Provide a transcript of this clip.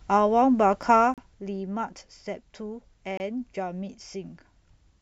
Awang Bakar Limat Sabtu and Jamit Singh